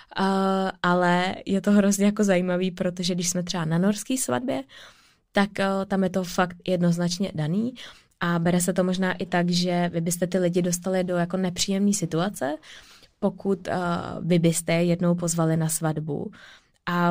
Uh, ale je to hrozně jako zajímavý, protože když jsme třeba na norské svatbě, tak uh, tam je to fakt jednoznačně daný. A bere se to možná i tak, že vy byste ty lidi dostali do jako nepříjemné situace, pokud uh, vy byste jednou pozvali na svatbu a